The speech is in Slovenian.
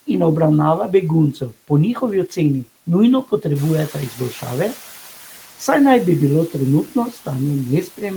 in obravnava beguncev po njihovi oceni nujno potrebujeta izboljšave, saj naj bi bilo trenutno stanje nesprejemljivo.